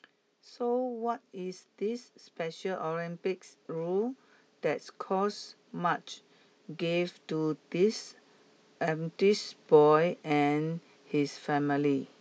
so what is this Special Olympics rule that's caused much grief to this boy and his family